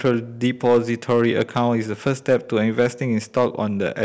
Depository account is the first step to investing in stock on the